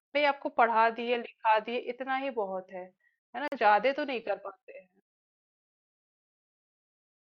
भाई आपको पढ़ा दिए लिखा दिए इतना ही बहुत है है ना ज्यादा तो नहीं कर पाते हैं